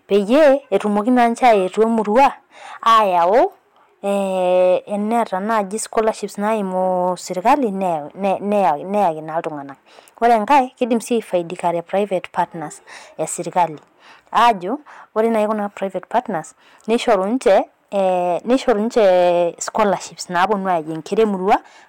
peyie etumoki naa ninche aayetu emirua. aayau ena naaji scholarships naimi sirkali neyaki naa iltunganak. ore enkae kidim ai private partners esirkali. aajo ore naaji Kuna private partners nishori ninche scholarships naapuonu aaretie nkera emirua.